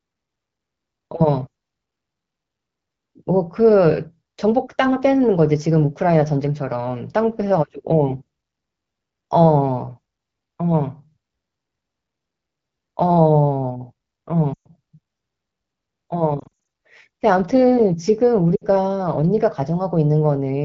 어, 뭐 그 정복 땅을 빼는 거지. 지금 우크라이나 전쟁처럼 땅 뺏어가지고, 어, 어, 어, 어, 어. 어. 근데 아무튼 지금 우리가 언니가 가정하고 있는 거는